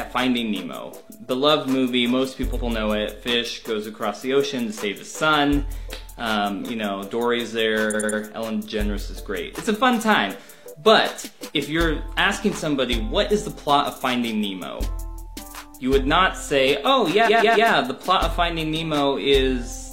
at Finding Nemo. Beloved movie, most people know it. Fish goes across the ocean to save his son. Um, you know, Dory's there, Ellen DeGeneres is great. It's a fun time. But if you're asking somebody, what is the plot of Finding Nemo? You would not say, oh yeah, the plot of Finding Nemo is